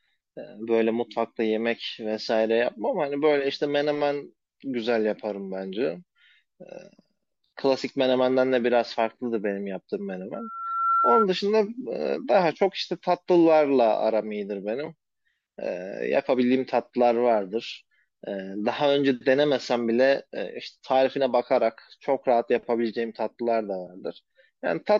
e, böyle mutfakta yemek vesaire yapmam. Hani böyle işte menemen güzel yaparım bence. E, Klasik menemenden de biraz farklıdır benim yaptığım menemen. Onun dışında e, daha çok işte tatlılarla aram iyidir benim. E, yapabildiğim tatlılar vardır. E, daha önce denemesem bile e, işte tarifine bakarak çok rahat yapabileceğim tatlılar da vardır. Yani